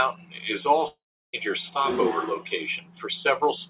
Mountain is also major stopover location for several